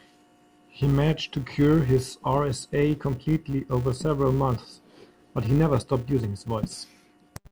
He managed to cure his RSI completely over several months, but he never stopped using his voice.